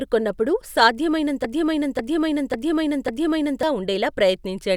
ఎదుర్కొన్నప్పుడు, సాధ్యమైనంత ఉండేలా ప్రయత్నించండి.